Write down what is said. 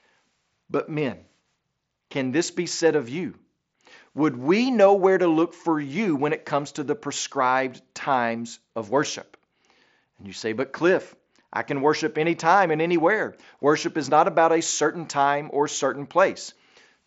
But, men, can this be said of you? would we know where to look for you when it comes to the prescribed times of worship? And you say, But Cliff, I can worship anytime and anywhere. Worship is not about a certain time or certain place.